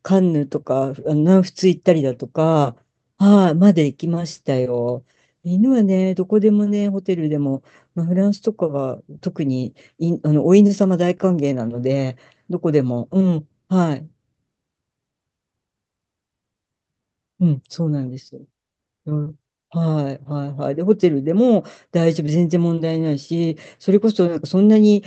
カンヌとか、あの南仏行ったりだとか、はい、まで行きましたよ。犬はね、どこでもね、ホテルでも、まあ、フランスとかは特にい、あの、お犬様大歓迎なので、どこでも、うん、はい、うん、そうなんです。うん、はいはいはい。で、ホテルでも大丈夫、全然問題ないし、それこそなんかそんなに